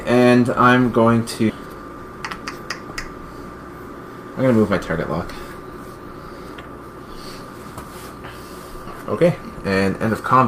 and I'm going I'm gonna move my target lock. Okay, and end of combat.